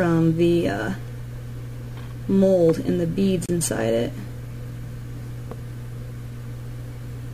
from the uh, mold and the beads inside it.